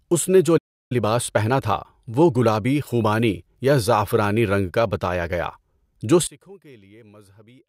اس نے جو لباس پہنا تھا وہ گلابی خوبانی یا زعفرانی رنگ کا بتایا گیا، جو سکھوں کے لیے مذہبی